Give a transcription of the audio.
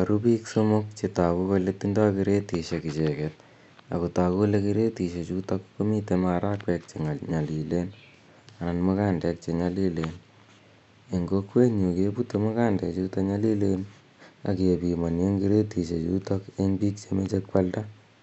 piik somok che tagu kole tindai kretishek icheget ako kretishechutok komitei marakwek che nyalilen ana mukandek che nyalilen. Eng' kokweet nyu kepute mkandechutok nyalilen akepimani eng' kretishechutok eng' piik che mache koalda